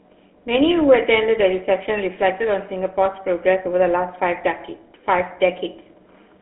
many who attended the reception reflected on Singapore's progress over the last five five decades